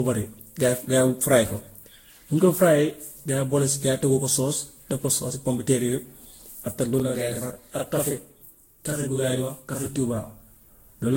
poobar yi gaa yi gaa yi wut frie ko, bu ñu ko frie yee gaa yi boole si gaa yi toggal ko soos def ko soosu pombiteer yooyu after loolu la gaa yi defar ak café café bu gaa yi di wax café touba loolu